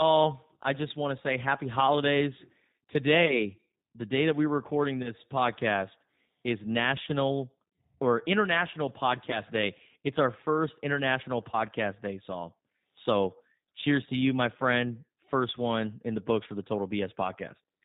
Saul, I just want to say happy holidays. Today, the day that we are recording this podcast, is National or International Podcast Day. It's our first International Podcast Day, Saul. So cheers to you, my friend. First one in the books for the Total BS podcast.